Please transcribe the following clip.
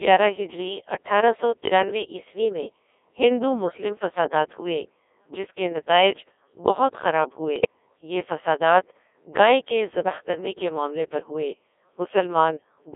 گیارہ ہجری اٹھارہ سو ترانوے عیسوی میں ہندو مسلم فسادات ہوٸے جس کے نتاٸج بہت خراب ہوٸے یہ فسادات گائے کے زبح کرنے کے معاملے پر ہوٸے مسلمان